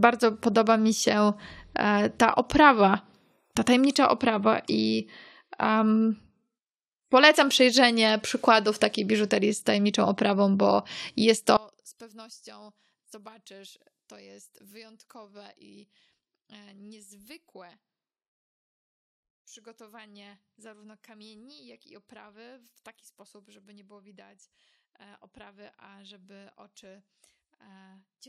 bardzo podoba mi się e, ta oprawa, ta tajemnicza oprawa i um, Polecam przejrzenie przykładów takiej biżuterii z tajemniczą oprawą, bo jest to z pewnością, zobaczysz, to jest wyjątkowe i e, niezwykłe przygotowanie zarówno kamieni, jak i oprawy w taki sposób, żeby nie było widać e, oprawy, a żeby oczy e,